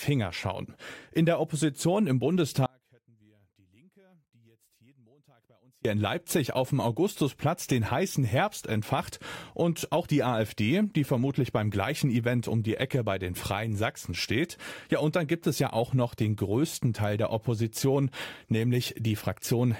Finger schauen. In der Opposition im Bundestag hätten wir die Linke, die jetzt jeden Montag bei uns hier in Leipzig auf dem Augustusplatz den heißen Herbst entfacht, und auch die AfD, die vermutlich beim gleichen Event um die Ecke bei den Freien Sachsen steht. Ja, und dann gibt es ja auch noch den größten Teil der Opposition, nämlich die Fraktion